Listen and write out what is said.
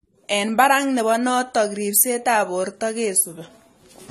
Eng barak nebo notok ripsetab borto kesubi